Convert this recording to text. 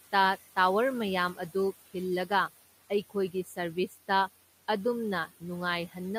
ꯃꯔꯛꯇ ꯇꯥꯋꯔ ꯃꯌꯥꯝ ꯑꯗꯨ ꯈꯤꯜꯂꯒ ꯑꯩꯈꯣꯏꯒꯤ ꯁꯥꯔꯕꯤꯁꯇ ꯑꯗꯨꯝꯅ ꯅꯨꯉꯥꯏꯍꯟꯅꯕ